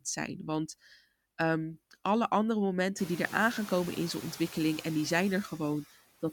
zijn. Want ehm, alle andere momenten die er aan gaan komen in zijn ontwikkeling, en die zijn er gewoon, dat